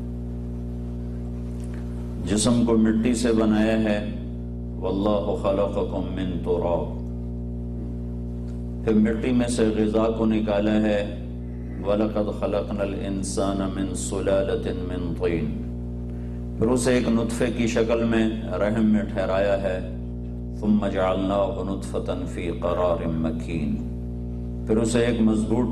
جسم کو مٹی سے بنایا ہے واللہ خلقکم من تراب پھر مٹی میں سے غذا کو نکالا ہے وَلَقَدْ خَلَقْنَا الْإِنسَانَ مِنْ سُلَالَةٍ مِنْ طِينٍ پھر اسے ایک نطفے کی شکل میں رحم میں ٹھہرایا ہے ثُمَّ جَعَلْنَاهُ نُطْفَةً فِي قَرَارٍ مَكِينٍ پھر اسے ایک مضبوط